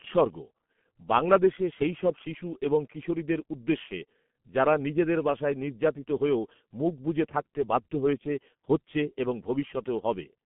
উৎসর্গঃ বাংলাদেশে সেইসব শিশু এবং কিশোরীদের উদ্দেশ্যে; যারা নিজেদের বাসায় নির্যাতিত হয়েও মুখ বুজে থাকতে বাধ্য হয়েছে, হচ্ছে এবং ভবিষ্যতেও হবে